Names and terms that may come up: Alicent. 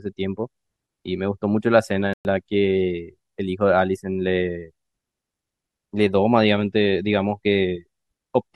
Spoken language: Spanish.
ese tiempo y me gustó mucho la escena en la que el hijo de Alicent le... le doma, digamos, digamos que